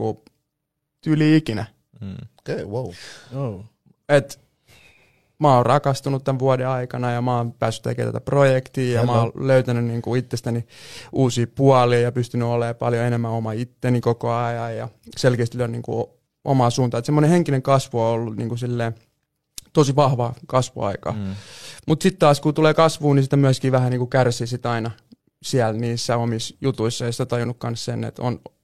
kuin tyyli ikinä. Mm. Okei, okay, wow. Oh. Et mä oon rakastunut tämän vuoden aikana ja mä oon päässyt tekemään tätä projektia ja Hello. mä oon löytänyt niin kuin itsestäni uusia puolia ja pystynyt olemaan paljon enemmän oma itteni koko ajan ja selkeästi löydän niin kuin omaa suuntaan. semmoinen henkinen kasvu on ollut niin kuin silleen, tosi vahva kasvuaika. Mm. Mutta sitten taas kun tulee kasvuun, niin sitä myöskin vähän niin kuin kärsii sit aina siellä niissä omissa jutuissa ja sitä tajunnut myös sen, että on